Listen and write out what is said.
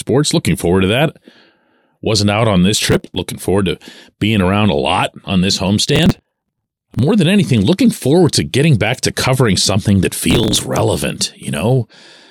Sports. Looking forward to that. Wasn't out on this trip. Looking forward to being around a lot on this homestand. More than anything, looking forward to getting back to covering something that feels relevant, you know?